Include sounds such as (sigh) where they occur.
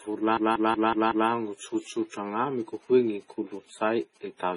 volagno tsotsotra gn'amiko hoe gny kolotsay Etazonia (noise) agny?